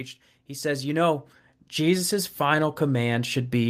he says, You know, Jesus' final command should be our